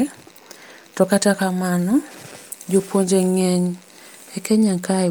To kata kamano, jopuonje ng'eny e Kenya kae